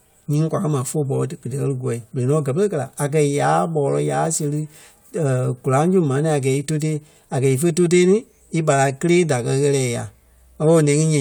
nyii kwa kɛ ma footbaal ti díkɛ lí gɔ̂i berei nɔ gɛ́ pere e la. A kɛ̀ yaa ɓɔlɔi ya séri kóraŋ su maa nɛ̃ɛ a gɛɛ í tou tée, a kɛ̀ ífe tou tée ní íɓarâa kélee da kɛ̀ ɣɛ́lɛ ya ooo ne-ŋí